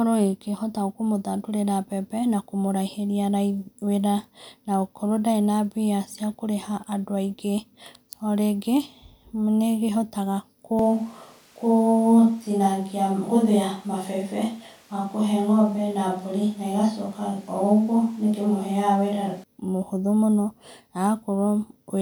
gĩkĩhota kũmũthandurĩra mbembe na kũmũraihĩria wĩra, na okorwo ndarĩ na mbia cia kũrĩha andũ aingĩ, o rĩngĩ nĩkĩhotaga kũ kũtinagia, gũthĩa mabebe makũhe ngombe na mburi, na ĩgacoka o ũgwo, nĩkĩmũheaga wĩra mũhũthũ mũno , agakora